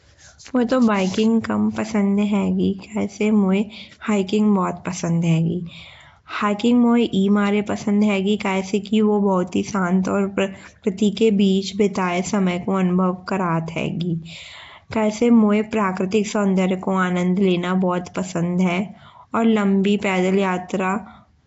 मोये तो बाइकिंग कम पसंद हैगी। कय से मोये हाइकिंग भोत पसंद हैगी। हाइकिंग मोये ए मारे पसंद हैगी कयसे की वो भोत ही शांत के बीच बिताए समय को अनुभव करत हैगी। कयसे मोये प्राकृतिक सौंदर्य को आनंद लेना भोत पसंद है। और लम्बी पैदल यात्रा